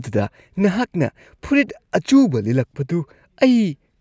ꯑꯗꯨꯗ ꯅꯍꯥꯛꯅ ꯐꯨꯔꯤꯠ ꯑꯆꯨꯕ ꯂꯤꯠꯂꯛꯄꯗꯨ ꯑꯩ